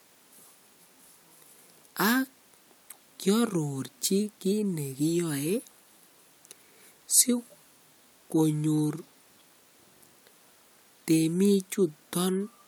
ak kiororchi kiit nekiyoe sikonyor temichuton